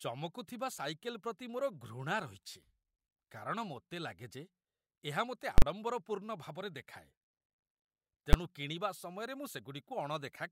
ଚମକୁଥିବା cycle ପ୍ରତି ମୋର ଘୃଣା ରହିଛି କାରଣ ମୋତେ ଲାଗେ ଯେ ଏହା ମୋତେ ଆଡ଼ମ୍ବରପୂର୍ଣ୍ଣ ଭାବରେ ଦେଖାଏ, ତେଣୁ କିଣିବା ସମୟରେ ମୁଁ ସେଗୁଡ଼ିକୁ ଅଣଦେଖା